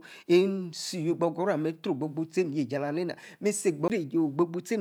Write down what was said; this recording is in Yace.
esim, iwi-igbogoru amer, tri- ogbo-gbo, utie yie si ala, lena, mi si, igbogoru itrib, ogbo-gbo utie